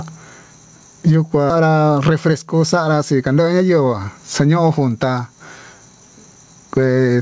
yuu kua kuanra refresco xaña xikanoí, nayenguo xeño'o njuntá kué